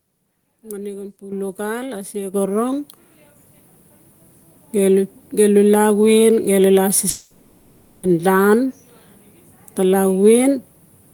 Ngani xan pu luxaal ase xorong gelu laa wen gelu laa nan daan tala wen.